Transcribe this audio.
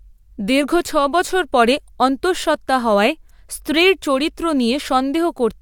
দীর্ঘ ছবছর পরে অন্তসঃত্ত্বা হওয়ায়, স্ত্রীর চরিত্র নিয়ে সন্দেহ করতেন